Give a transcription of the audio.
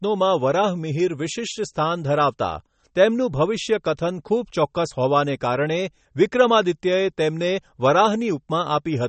રત્નોમાં વરાહમીહીર વિશિષ્ટ સ્થાન ધરાવતા. તેમનું ભવિષ્ય કથન ખુબ ચોકકસ હોવાને કારણે વિક્રમઆદિત્યએ તેમને વરાહની ઉપમા આપી